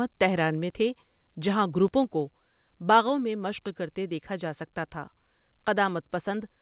Tehran میں تھے، جہاں گروپوں کو باغوں میں مشق کرتے دیکھا جا سکتا تھا، قدامت پسند